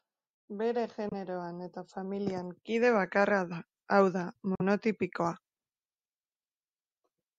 Bere generoan eta familian kide bakarra da, hau da, monotipikoa.